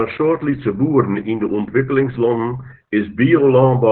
in soad lytse boeren yn de ûntwikkelingslannen is biolânbou